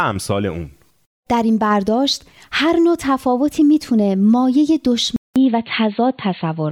امثال اون در این برداشت هر نوع تفاوتی میتونه مایه دشمنی و تضاد تصور